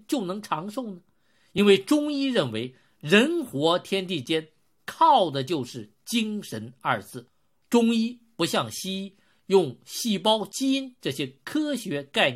就能长寿呢？因为中医认为，人活天地间，靠的就是“精神”二字。中医不像西医，用细胞、基因这些科学概